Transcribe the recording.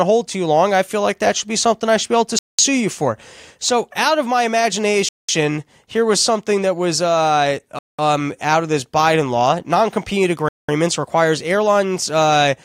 hold too long, I feel like that should be something I should be able to sue you for. So, out of my imagination, here was something that was uh, um, out of this Biden law. Non compete agreements requires airlines. Uh,